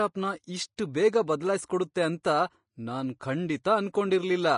ಲ್ಯಾಪ್ಟಾಪ್ನ ಇಷ್ಟ್ ಬೇಗ ಬದಲಾಯ್ಸ್ಕೊಡತ್ತೆ ಅಂತ ನಾನ್ ಖಂಡಿತ ಅನ್ಕೊಂಡಿರ್ಲಿಲ್ಲ.